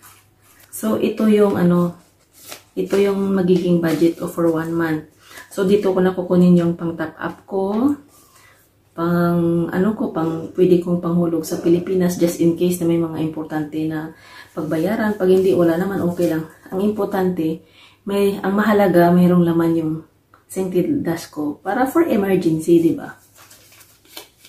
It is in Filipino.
So ito yung ano ito yung magiging budget ko for one month. So, dito ko na kukunin yung pang top up ko. Pang, ano ko, pang, pwede kong panghulog sa Pilipinas just in case na may mga importante na pagbayaran. Pag hindi, wala naman, okay lang. Ang importante, may, ang mahalaga, mayroong laman yung scented dash ko. Para for emergency, di ba?